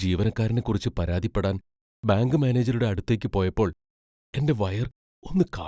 ജീവനക്കാരനെക്കുറിച്ച് പരാതിപ്പെടാൻ ബാങ്ക് മാനേജരുടെ അടുത്തേക്ക് പോയപ്പോൾ എന്റെ വയർ ഒന്ന് കാളി